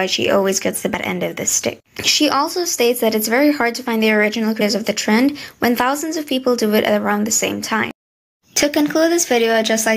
why she always gets the bad end of the stick. She also states that it's very hard to find the original creators of the trend when thousands of people do it at around the same time. To conclude this video, I'd just like